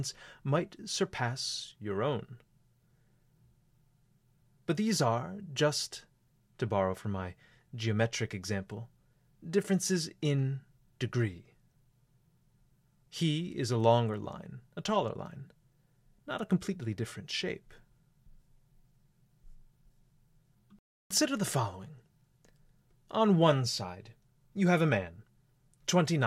might surpass your own. But these are just, to borrow from my geometric example, differences in degree. He is a longer line, a taller line, not a completely different shape. Consider the following. On one side, you have a man, 29